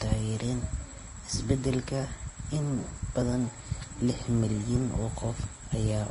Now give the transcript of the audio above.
taageereen isbeddelka. In ka badan lix milyan oo qof ayaa